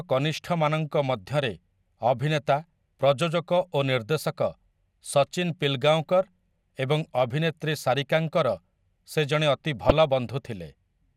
କନିଷ୍ଠମାନଙ୍କ ମଧ୍ୟରେ, ଅଭିନେତା, ପ୍ରଯୋଜକ ଓ ନିର୍ଦ୍ଦେଶକ ସଚିନ ପିଲଗାଓଁକର ଏବଂ ଅଭିନେତ୍ରୀ ସାରିକାଙ୍କର ସେ ଜଣେ ଅତି ଭଲ ବନ୍ଧୁ ଥିଲେ ।